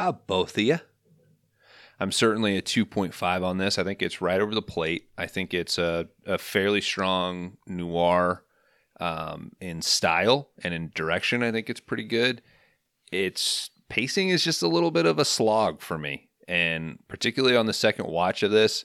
job, both of you. I'm certainly a 2.5 on this. I think it's right over the plate. I think it's a, a fairly strong noir um, in style and in direction. I think it's pretty good. Its pacing is just a little bit of a slog for me. And particularly on the second watch of this,